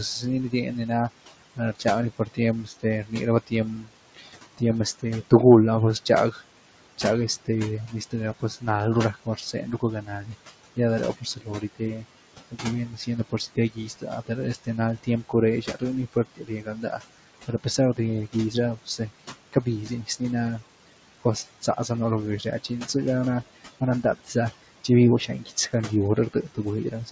pues rhï ni zyeedni naa ni rchag ni pur tiem rni raba, tiem- tiem este tugúl rchag- rchag este ni ztë’ah pues nal ru rack rzeny rucu galnald gy, ya de rhï pues rzalo ryuté lo que viene siendo purzy chuté gyz zthï ah ta rh nald tiempo curex’ah, rh ni fuertyas rye galndá, per a pesar de gyz re’ah pues câty uviz di niz ni ná cos nzá sa nú lo gëx rétchi zegá na valná ndáte za’ah tchi gybigu xan gýag-gytz ngaldyw rhï rdëdy th vhï’y,